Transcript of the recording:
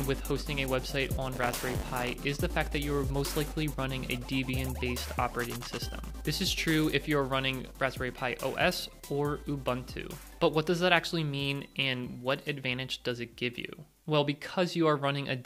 with hosting a website on Raspberry Pi is the fact that you are most likely running a Debian-based operating system. This is true if you're running Raspberry Pi OS or Ubuntu. But what does that actually mean and what advantage does it give you? Well, because you are running a